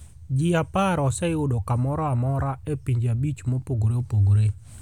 Ji 10 oseyudo kamoro amora e pinje 5 mopogore opogore.